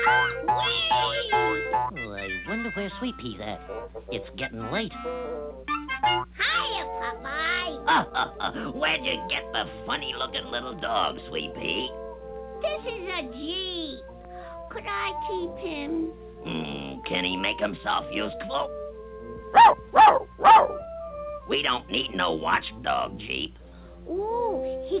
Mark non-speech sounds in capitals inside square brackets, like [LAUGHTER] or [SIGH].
[LAUGHS] I wonder where Swee'Pea's at. It's getting late. Hiya, Popeye. [LAUGHS] Where'd you get the funny-looking little dog, Swee'Pea? This is a Jeep. Could I keep him? Mm, can he make himself useful? We don't need no watchdog, Jeep. Ooh, he